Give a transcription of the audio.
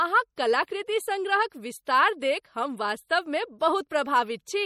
अहाँक कलाकृति सङ्ग्रहक विस्तार देखि हम वास्तवमे बहुत प्रभावित छी।